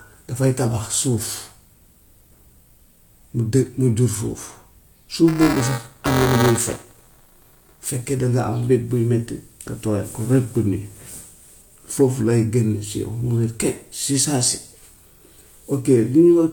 dafay tabax suuf, mu dë- mu jur foofu, suuf boobu sax am na lu muy faj, fekkee dangaa am wet buy metti nga tooyal ko wet bu metti foofu lay génn si yow mu wér kecc si saa si. Ok, li ñuy wax